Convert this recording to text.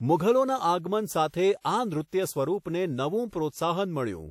મુઘલોના આગમન સાથે, આ નૃત્ય સ્વરૂપને નવું પ્રોત્સાહન મળ્યું.